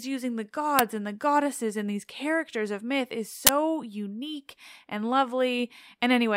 using the gods and the goddesses and these characters of myth is so unique and lovely. And anyway,